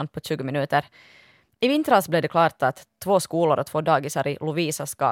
på 20 minuter. I vintras blev det klart att två skolor och två dagisar i Lovisa ska